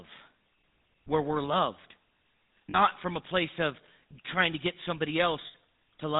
where we're loved, not from a place of trying to get somebody else to love